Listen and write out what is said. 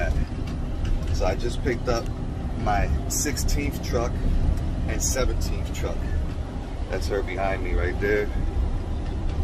hat. So I just picked up my 16th truck and 17th truck. That's her behind me right there.